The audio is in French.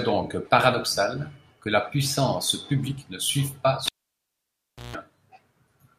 donc paradoxal que la puissance publique ne suive pas ce